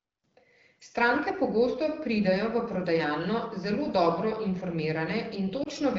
Stranke pogosto pridejo v prodajalno zelo dobro informirane in točno